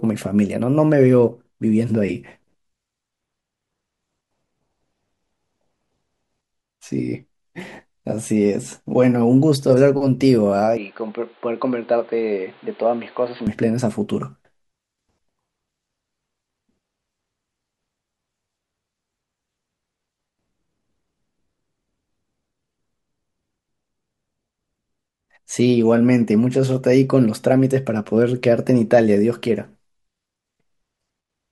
con mi familia, ¿no? No me veo viviendo ahí. Sí, así es. Bueno, un gusto hablar contigo, ¿ah? Y con- poder convertarte de, de todas mis cosas y mis planes a futuro. Sí, igualmente. Mucha suerte ahí con los trámites para poder quedarte en Italia, Dios quiera.